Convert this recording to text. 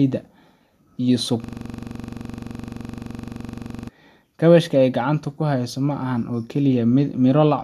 iyo sugnaanta Kaabashka ay gacanta ku hayso ma ahan oo kaliya midho